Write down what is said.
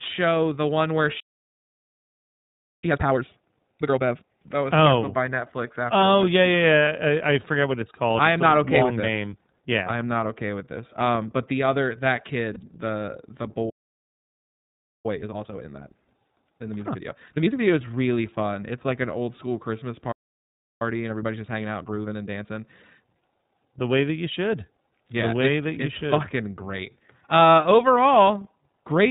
show, the one where she has powers. The girl Bev that was canceled oh. by Netflix after. Oh yeah, yeah, yeah. I, I, forget what it's called. I am it's not okay with this. Name. Yeah, I am not okay with this. Um, but the other that kid, the the boy, is also in that in the music huh. video. The music video is really fun. It's like an old school Christmas party, and everybody's just hanging out, grooving and dancing. The way that you should. Yeah, the way that you it's should. Fucking great. Uh, overall, great